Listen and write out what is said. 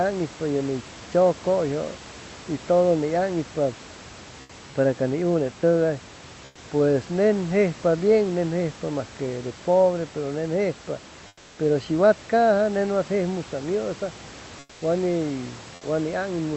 ang'itpa yuney tsucuyju i todo ney ang'itpa para ca ni une tugay pues nen jejpa bien nen jejpa majque de pobre pero nen jejpa pero shi whatcaja nen waaj jejmuaamg yusa wani wani ang'it